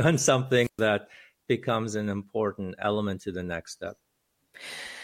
on something that becomes an important element to the next step